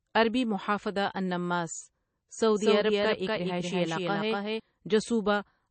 عربی محافظة النماص سعودی عرب کا ایک رہائشی علاقہ ہے جو صوبہ